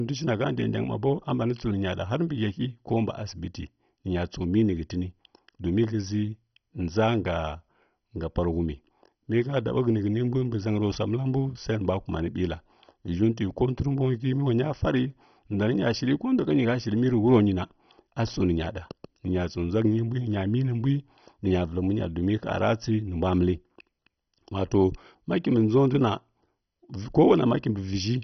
ndwai shi na dʒndan mobo a mbanə tsəw nə nya da har mbə hiyahi ko bə asibiti nə nya tso mini hətəni dumə həʒə dʒa nga ga pwa ruhumi mi ha dabəhʒnə hənji mbui mbui mbi ʒaəra swa məlla mbu sai nə mbwa kumani nbəla vəʒhuntə ko ntwə rə mbw ntwə mə wa nya fari ndwa rənya shərə ko ndwa ha niy ha shərəmə rə wuro niy na a tso nya da nə nya tsundʒa hənə mbwi nə nya mini mbwi nə nya mənə mbwi domən ha ra tsə nə mbwa məllə to ma kəmbi dʒondə na ko na ma kimbi vəʒhi.